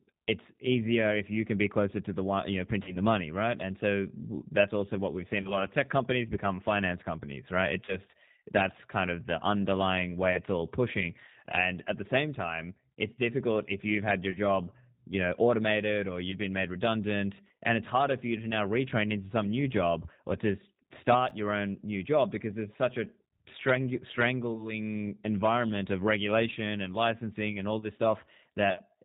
it's easier if you can be closer to the one you know printing the money right and so that's also what we've seen of tech companies become finance companies right it just that's kind of the underlying way it's all pushing and at the same time it's difficult if you've had your job you know automated or you've been made redundant and it's harder for you to now retrain into some new job or to start your own new job because there's such a strang- strangling environment of regulation and licensing and all this stuff that